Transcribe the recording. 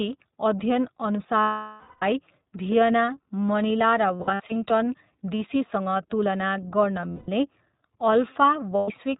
अध्ययनअनुसार प्रागलाई Vienna, Manila र Washington, डिसीसँग तुलना गर्न मिल्ने, ''अल्फा'' वैश्विक